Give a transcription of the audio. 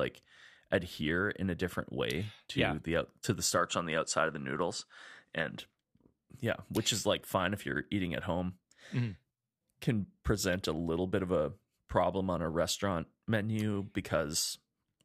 like adhere in a different way to yeah. the to the starch on the outside of the noodles, and yeah, which is like fine if you're eating at home. Mm-hmm. Can present a little bit of a problem on a restaurant menu because